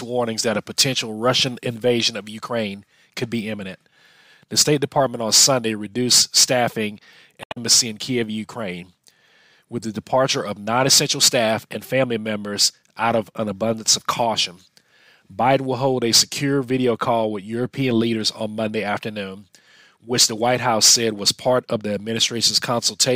warnings that a potential Russian invasion of Ukraine could be imminent. The State Department on Sunday reduced staffing Embassy in Kiev, Ukraine, with the departure of non essential staff and family members out of an abundance of caution. Biden will hold a secure video call with European leaders on Monday afternoon, which the White House said was part of the administration's consultation